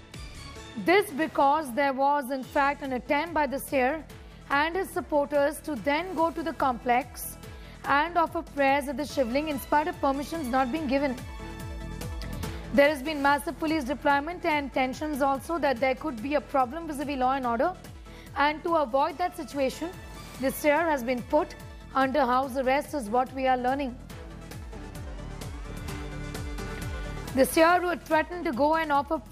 This because there was in fact an attempt by the seer and his supporters to then go to the complex and offer prayers at the Shivling in spite of permissions not being given. There has been massive police deployment and tensions also that there could be a problem vis-a-vis -vis law and order. And to avoid that situation, the year has been put under house arrest is what we are learning. This who would threaten to go and offer